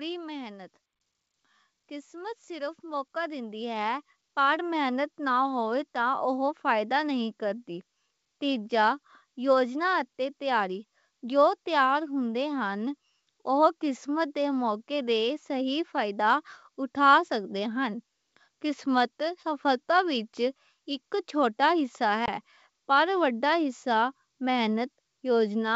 محنت، قسمت صرف موقعہ دندی ہے، پر محنت نہ ہووے تاں اوہ فائدہ نہیں کردی۔ تیجا، منصوبہ بندی اتے تیاری، جو تیار ہوندے نیں، اوہ قسمت دے موقعے دے صحیح فائدہ اٹھا سکدے نیں۔ قسمت سفلتا وچ اک چھوٹا حصہ ہے، پر بڑا حصہ محنت، منصوبہ